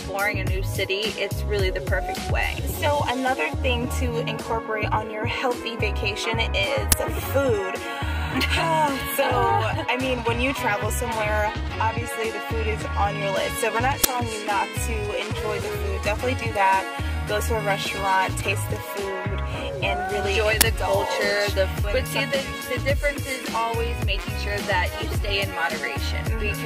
exploring a new city, it's really the perfect way. So another thing to incorporate on your healthy vacation is food. so, I mean, when you travel somewhere, obviously the food is on your list. So we're not telling you not to enjoy the food. Definitely do that go to a restaurant, taste the food, and really enjoy the culture. The food, but see, the, the difference is always making sure that you stay in moderation mm -hmm.